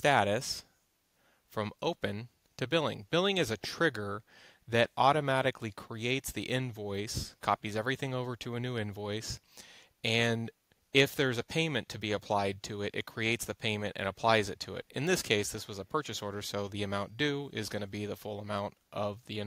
status from open to billing. Billing is a trigger that automatically creates the invoice, copies everything over to a new invoice, and if there's a payment to be applied to it, it creates the payment and applies it to it. In this case, this was a purchase order, so the amount due is going to be the full amount of the